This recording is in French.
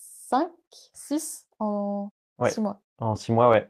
5, 6 en 6 mois. En 6 mois, ouais.